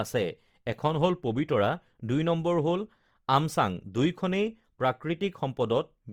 আছে এখন হ'ল পবিতৰা দুই নম্বৰ হ'ল আমচাং ugh দুইখনেই প্ৰাকৃতিক সম্পদত